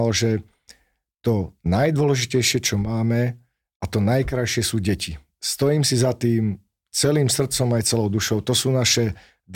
že to najdôležitejšie, čo máme a to najkrajšie sú deti. Stojím si za tým celým srdcom aj celou dušou. To sú naše